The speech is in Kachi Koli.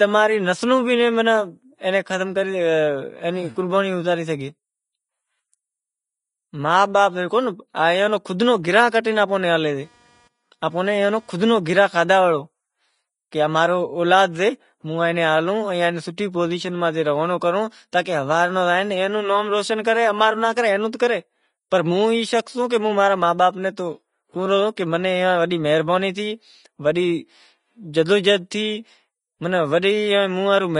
قربانیوں سے ای خود نو کھادہا واڑو گراہ کاڈھے کھورائیں ریا۔ تا کہ ہوارے زائے اینوں نام روشن کرے امارو بھی نام روشن کرے ای ہر مائٹ نی خواہش سے مائٹاں نی وڈی جدوجہد تھیں